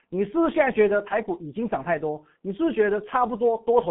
你是不是现在觉得台股已经涨太多？你是不是觉得差不多多头要